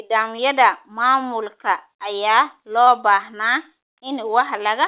Nidaamyada maamulka ayaa loo baahnaa in wax laga